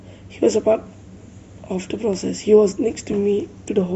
he was a part of the process he was next to me to the whole